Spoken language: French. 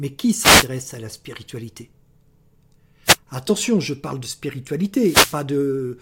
Mais qui s'intéresse à la spiritualité Attention, je parle de spiritualité, pas de